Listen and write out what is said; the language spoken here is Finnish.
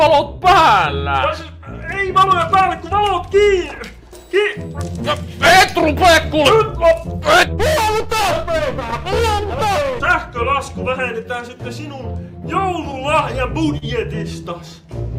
valot päällä! No siis, ei valoja päälle, kun valot kiinni! Ki... Et rupee kuule! Nyt loppu! Et luovuta! Luovuta! Sähkölasku vähennetään sitten sinun joululahjan budjetistas.